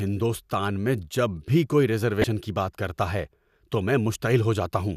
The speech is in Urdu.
ہندوستان میں جب بھی کوئی ریزرویشن کی بات کرتا ہے تو میں مشتعل ہو جاتا ہوں۔